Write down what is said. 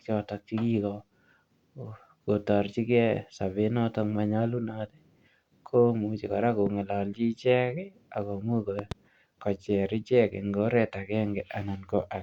choto chekikotorchike sobet noto manyolunoot komuchi kora kong'ololchi ichek akomuch kocher ichek eng oret akenge alan